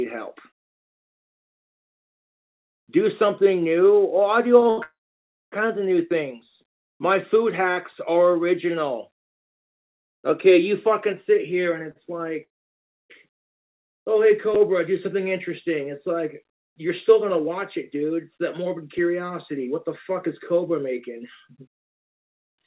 help. Do something new. Oh, I do all kinds of new things. My food hacks are original. Okay, you fucking sit here and it's like, oh, hey, Cobra, do something interesting. It's like, you're still gonna watch it, dude. It's that morbid curiosity. What the fuck is Cobra making?